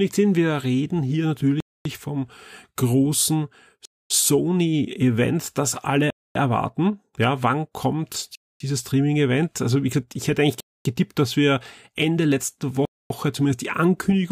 sind. Wir reden hier natürlich vom großen Sony-Event, das alle erwarten. Ja, wann kommt dieses Streaming-Event? Also wie gesagt, ich hätte eigentlich getippt, dass wir Ende letzter Woche zumindest die Ankündigung